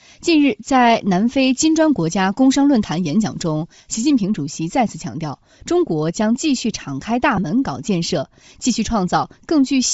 近日，在南非金砖国家工商论坛演讲中，习近平主席再次强调，中国将继续敞开大门搞建设，继续创造更具吸